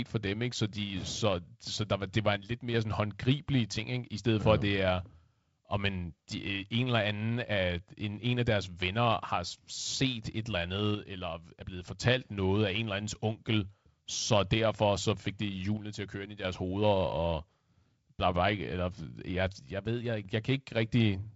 for dem, ikke? Så, de, så, så der var, det var en lidt mere sådan håndgribelig ting, ikke? I stedet for, ja. at det er om en, de, en eller anden af, en, en af deres venner har set et eller andet, eller er blevet fortalt noget af en eller andens onkel, så derfor så fik det hjulene til at køre ind i deres hoveder, og der var ikke, eller, jeg, jeg ved, jeg, jeg kan ikke rigtig,